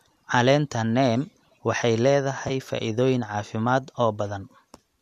Caleenta Neem waxay leedahay faa'iidooyin caafimaad oo badan.